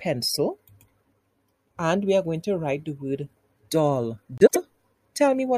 pencil. And we are going to write the word doll. D Tell me what